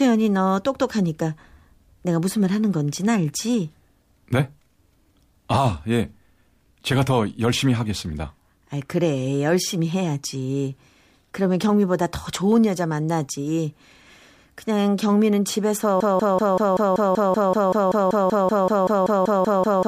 수연이 너 똑똑하니까 내가 무슨 말 하는 건지 알지? 네? 아, 예. 제가 더 열심히 하겠습니다. 아이, 그래. 열심히 해야지. 그러면 경미보다 더 좋은 여자 만나지. 그냥 경미는 집에서